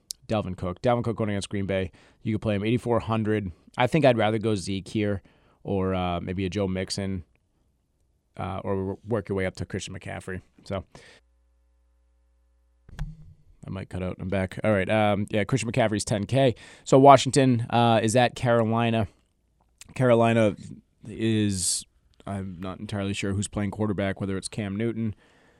Cook. Dalvin Cook going against Green Bay. You could play him 8,400. I think I'd rather go Zeke here or uh, maybe a Joe Mixon uh, or work your way up to Christian McCaffrey. So I might cut out. I'm back. All right. Um, yeah, Christian McCaffrey's 10K. So Washington uh, is at Carolina. Carolina is, I'm not entirely sure who's playing quarterback, whether it's Cam Newton.